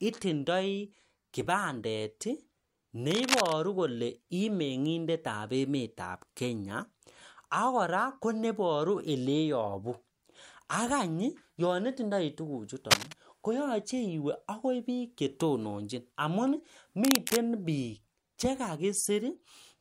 itinye ibandet akiwee akoi bik chetononjin